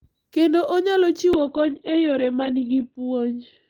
Kendo onyalo chiwo kony e yore ma nigi puonj.